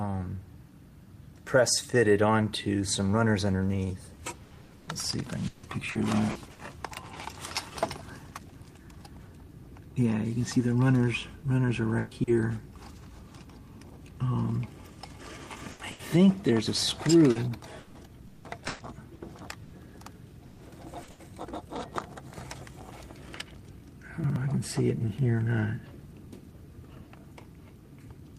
um, press fitted onto some runners underneath. Let's see if I can get a picture of that. Yeah, you can see the runners. Runners are right here. Um, I think there's a screw. I don't know if I can see it in here or not.